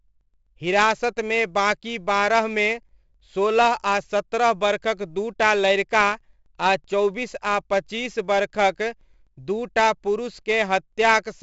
हिरासतमे बाकी बारहमे, सोलह आ सत्रह बरखक दू टा लड़िका आ चौबीस आ पचीस बरखक दू टा पुरुषकेँ हत्याक